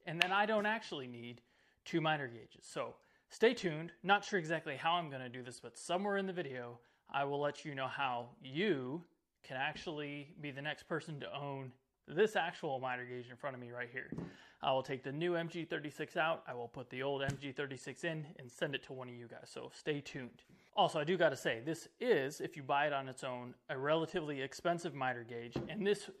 and then I don't actually need two miter gauges. So stay tuned. Not sure exactly how I'm gonna do this, but somewhere in the video, I will let you know how you can actually be the next person to own this actual miter gauge in front of me right here. I will take the new MG36 out, I will put the old MG36 in and send it to one of you guys, so stay tuned. Also, I do gotta say, this is, if you buy it on its own, a relatively expensive miter gauge, and this